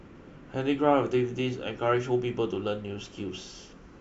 handicraft activities encourage old people to learn new skills